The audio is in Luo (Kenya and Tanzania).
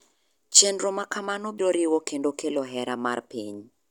Chenro makamano biro riwo kendo kelo hera mar piny .